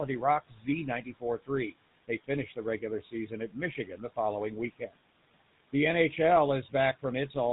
Rock Z94.3. They finish the regular season at Michigan the following weekend. The NHL is back from its All